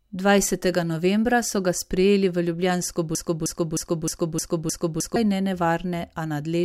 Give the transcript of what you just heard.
Dvajsetega novembra so ga sprejeli v ljubljansko dokaj nenevarne, a nadležne